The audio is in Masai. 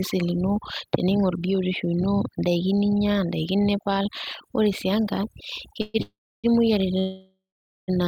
osesen lino ,teningor biotisho ino, ndaikin ninya ,ndaikin nipal ,ore sii enkae ketii moyiaritin